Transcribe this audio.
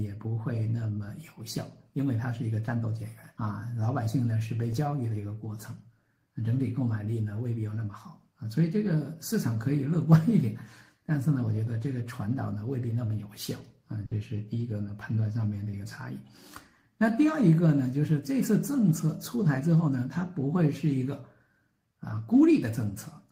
也不会那么有效，因为它是一个战斗减员啊，老百姓呢是被教育的一个过程，整体购买力呢未必有那么好啊，所以这个市场可以乐观一点，但是呢，我觉得这个传导呢未必那么有效啊，这是第一个呢判断上面的一个差异。那第二一个呢，就是这次政策出台之后呢，它不会是一个啊孤立的政策